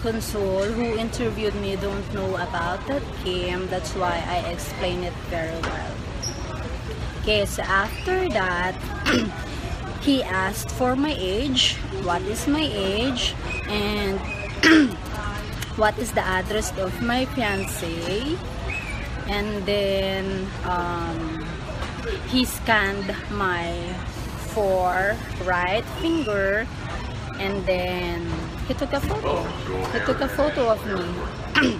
consul who interviewed me don't know about that game that's why I explain it very well okay so after that he asked for my age what is my age and what is the address of my fiance and then um, he scanned my four right finger and then he took a photo. He took a photo of me.